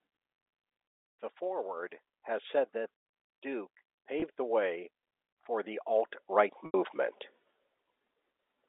"The Forward" has said that Duke "paved the way" for the alt-right movement.